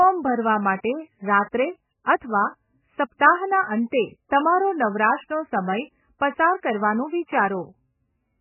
Form ભરવા માટે રાત્રે અથવા સપ્તાહના અંતે તમારો નવરાશનો સમય પસાર કરવાનું વિચારો.